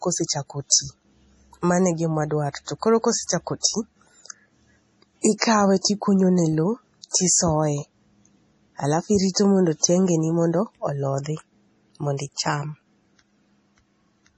kosechako ti. Mano e gima wadwaro. To koro kosechako tii, ikawe tikunyone loo tisoye. Alafu irito mondo tiangeni mondo olodhi mondo icham.